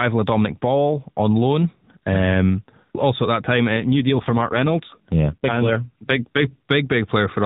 arrival of Dominic Ball on loan. Um, also at that time, a new deal for Mark Reynolds. Yeah, big player, big, big, big, big player for